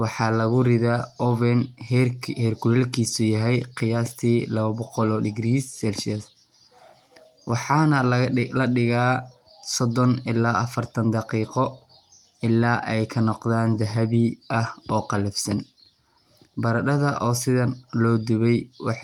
waxaa lagu ridaa oven heerkulkiisu yahay qiyaastii 200°C, waxaana la dhigaa 30 ilaa 40 daqiiqo, ilaa ay ka noqdaan dahabi ah oo qallafsan. Baradhada oo sidan loo dubay waxay